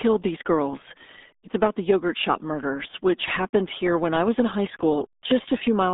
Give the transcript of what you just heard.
Killed These Girls? It's about the yogurt shop murders, which happened here when I was in high school, just a few miles